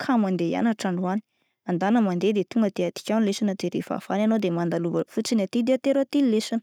kamo andeha hianatra androany, mandàna mandeha de tonga dia adikao ny lesona de rehefa avy any ianao de mandalova fotsiny aty de atero aty ny lesona,